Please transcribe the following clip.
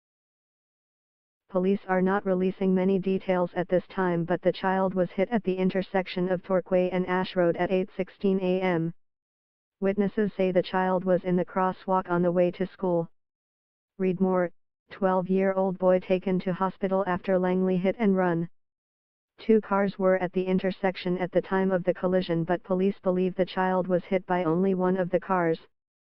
morning. Police are not releasing many details at this time but the child was hit at the intersection of Torquay and Ash Road at 8.16 a.m. Witnesses say the child was in the crosswalk on the way to school. Read more, 12-year-old boy taken to hospital after Langley hit and run. Two cars were at the intersection at the time of the collision but police believe the child was hit by only one of the cars.